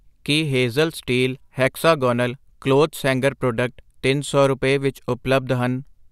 ਕੀ Hazel steel hexagonal clothes hanger product ਤਿੰਨ ਸੌ ਰੁਪਏ ਵਿੱਚ ਉਪਲਬਧ ਹਨ?